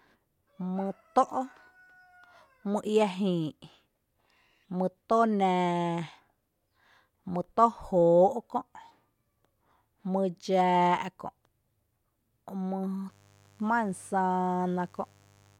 mý tó’, mý iä jïï’, mý tó nⱥⱥ, mý tó jóoó’ kö’, mý dxⱥⱥ’ kö’, mý manzáana kö’,